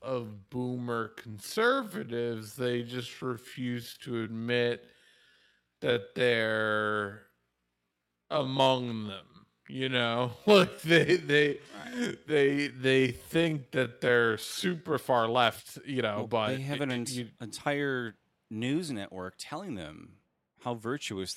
of boomer conservatives. They just refuse to admit that they're among them you know like they they right. they they think that they're super far left you know well, but they have an it, you, entire news network telling them how virtuous